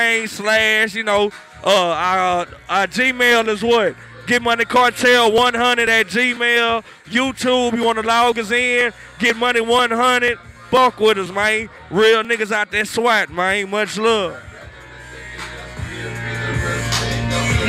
slash, you know, uh, our, our Gmail is what? Get Money Cartel 100 at Gmail. YouTube, you want to log us in? Get Money 100. Fuck with us, man. Real niggas out there swat, man. Much love. Know